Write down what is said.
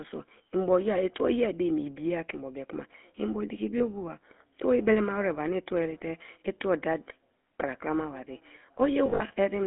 minso mbo ye ya itubo iya be ye meibia ke mbo be kuma mbo diki biobuwa o i belema wra bo aniituo ereteituo dakrakra mabaie oyewab ere